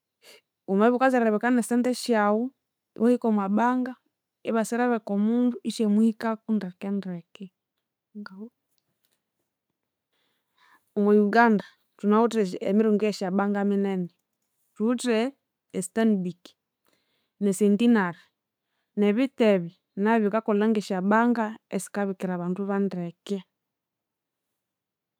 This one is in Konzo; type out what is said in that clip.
wamabya iwukanza erilebeka nesente syawu, iwahika omwabank ibasirebeka omundu isyamuhikako ndekendeke Omwa Uganda thunawithe esya emiringu yesyabanka minene. Thuwithe e stanbic, necentenary, nebithebe nabyu bikakolha ngesyabank esikabikira abandu bandeke